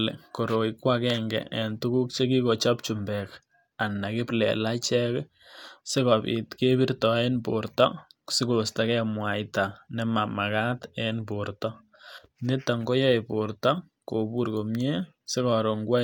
olee koroi kwakeng'e en tukuk chekikochop chumbek anan kiplelachek sikobit kebirtoen borto sikostoke mwaita nemamakat en borto, niton koyoe borto kobur komie sikobiit ngoyoe